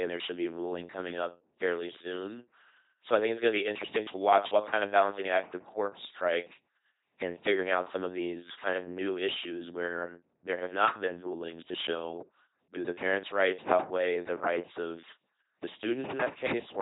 and there should be a ruling coming up fairly soon. So I think it's going to be interesting to watch what kind of balancing act the courts strike in figuring out some of these kind of new issues where there have not been rulings to show do the parents' rights outweigh the rights of the student in that case,